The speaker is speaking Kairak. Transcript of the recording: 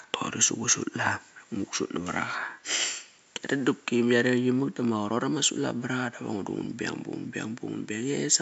toqori sa gu sut lam. Nguk sut navar aqa. Dangdap dopki me are imak dama qarot ama sutlam baraqa dap aingo du ngun beng, ba ngun beng ba ngun beng. E